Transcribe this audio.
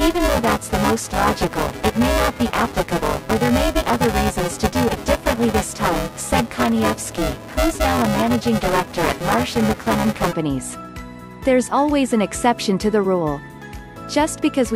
Even though that's the most logical, it may not be applicable, or there may be other reasons to do it differently this time, said Kaniewski, who's now a managing director at Marsh & McLennan Companies. There's always an exception to the rule. Just because we